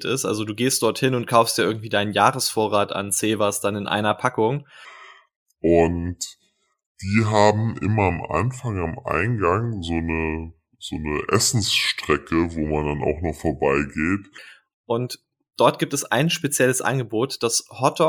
ist. Also du gehst dorthin und kaufst dir irgendwie deinen Jahresvorrat an Cevas dann in einer Packung. Und die haben immer am Anfang, am Eingang so eine, so eine Essensstrecke, wo man dann auch noch vorbeigeht und Dort gibt es ein spezielles Angebot, das Hotdog